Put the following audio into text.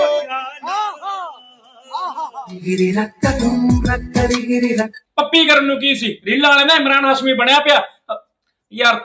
ਪੱਪੀ ਕਰਨ ਨੂੰ ਕੀ ਸੀ ਰੀਲਾ ਵਾਲੇ ਨਾ ਇਮਰਾਨ ਹਾਸ਼ਮੀ ਬਣਿਆ ਪਿਆ ਯਾਰ